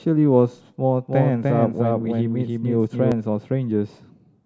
initially was more tensed up when we he meets new friends or strangers